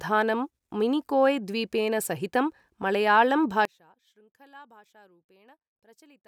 प्रधानं मिनिकोय् द्वीपेन सहितं मळयालम् भाषा शृङ्खला भाषारूपेण प्रचलिता